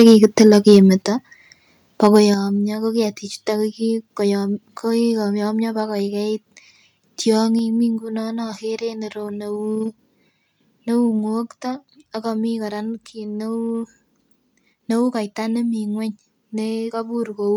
kikitil akemeto bakoyomyo. Ko ketiik chuton kokikoyomio bakoikeit tiong'ik, mi ngunon nokere en ireyu neu ng'okto akomii kora kit neu neu koita nemii ng'weny nekobur kou